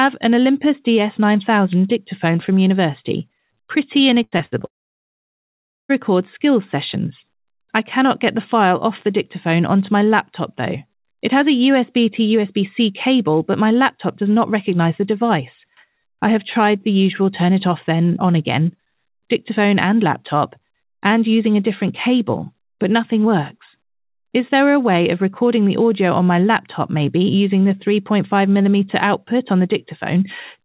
have an Olympus DS9000 dictaphone from university, pretty inaccessible, record skills sessions. I cannot get the file off the dictaphone onto my laptop, though. It has a USB to USB C cable, but my laptop does not recognize the device. I have tried the usual turn it off, then on again, dictaphone and laptop, and using a different cable, but nothing works. Is there a way of recording the audio on my laptop, maybe using the 3.5mm output on the dictaphone